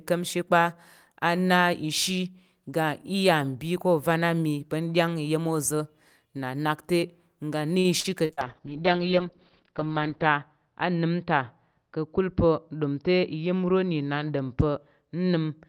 kamshi kpa, a na ishi gan iya nbi ko van ami pan ɗyang iyam oza̱ na nak te nga ni shi keta mi ɗyang iyem ke manta a nim ta kakul pa̱ ɗom te iyemo ni nan dampa̱ nnəm